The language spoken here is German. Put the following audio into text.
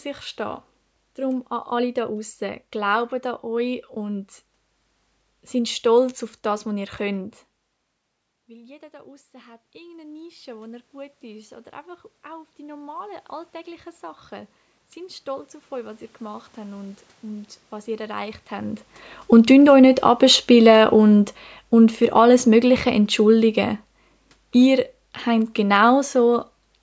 sich stehen. Darum an alle da außen, glaubt an euch und sind stolz auf das, was ihr könnt. Weil jeder da außen hat irgendeine Nische, wo er gut ist. Oder einfach auch auf die normalen, alltäglichen Sachen. Sind stolz auf euch, was ihr gemacht habt und, und was ihr erreicht habt. Und dünnt euch nicht abspielen und, und für alles Mögliche entschuldigen. Ihr habt genauso